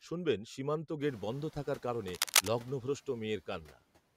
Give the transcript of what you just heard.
শুনবেন সীমান্ত গেট বন্ধ থাকার কারণে লগ্নভ্রষ্ট মেয়ের কান্না